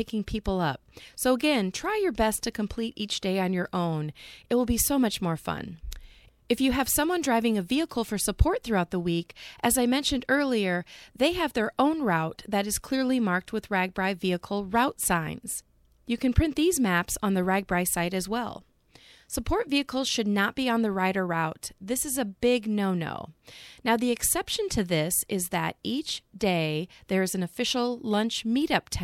picking people up. So again, try your best to complete each day on your own. It will be so much more fun. If you have someone driving a vehicle for support throughout the week, as I mentioned earlier, they have their own route that is clearly marked with Ragbrai vehicle route signs. You can print these maps on the Ragbrai site as well. Support vehicles should not be on the rider route. This is a big no no. Now, the exception to this is that each day there is an official lunch meetup